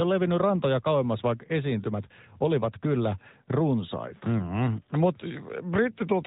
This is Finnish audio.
ole levinnyt rantoja kauemmas, vaikka esiintymät olivat kyllä runsaita. Mm-hmm. Mutta brittitutkija